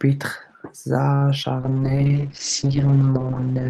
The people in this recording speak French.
pitres acharnés cirent mon